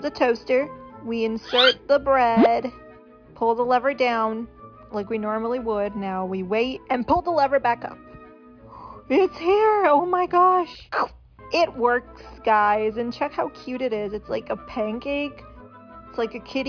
the toaster. We insert the bread, pull the lever down like we normally would. Now we wait and pull the lever back up. It's here! Oh my gosh! It works, guys. And check how cute it is. It's like a pancake. It's like a kitty